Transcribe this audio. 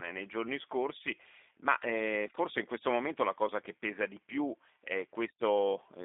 nei giorni scorsi, ma eh, forse in questo momento la cosa che pesa di più è questo eh,